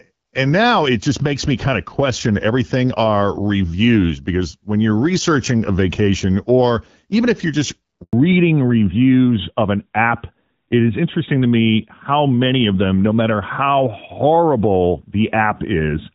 and now it just makes me kind of question everything Our reviews because when you're researching a vacation or even if you're just reading reviews of an app, it is interesting to me how many of them, no matter how horrible the app is,